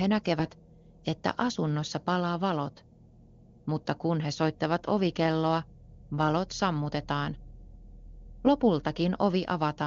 he näkevät, että asunnossa palaa valot, mutta kun he soittavat ovikelloa, valot sammutetaan. Lopultakin ovi avataan.